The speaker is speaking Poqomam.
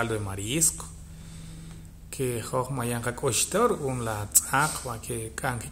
caldo de marisco ke hoj mayaj qak'ux ta ru'uum la tz'aaq va ke nrik'am ka